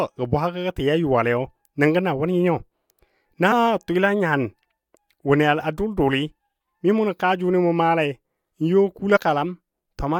gɔ bwaagɔ gə ti a yuwali nəngɔ na wʊnɨ nyo. Na twɨla nyan wʊnɨ a dʊl dʊli mi muna ka jʊnɨ mu maalai kuulɔ kalam twama